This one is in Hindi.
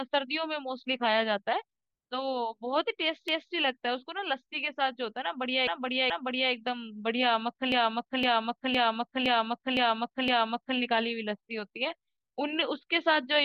सर्दियों में मोस्टली खाया जाता है तो बहुत ही टेस्टी लगता है उसको ना लस्सी के साथ जो होता है ना बढ़िया एकदम बढ़िया मक्खन निकाली हुई लस्सी होती है उन उसके साथ जो है